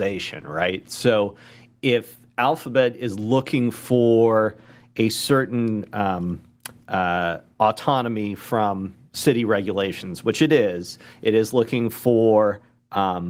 right? So, if Alphabet is looking for a certain um, uh, autonomy from city regulations, which it is. It is looking for, um,